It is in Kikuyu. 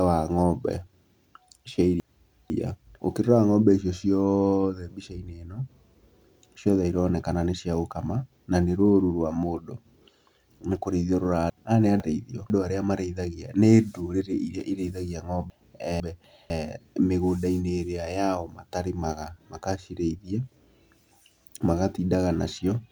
wa ng'ombe cia iria. Ũkĩrora ng'ombe icio ciothe mbica-inĩ ĩno, ciothe ironekana nĩ cia gũkama na nĩ rũũru rwa mũndũ nĩ kũrĩithio rũrarĩithio. Aya nĩ andũ arĩa marĩithagia, nĩ ndũrĩrĩ irĩa irĩithagia ng'ombe mĩgũnda-inĩ ĩrĩa yao matarĩmaga, magacirĩithie, magatindaga nacio,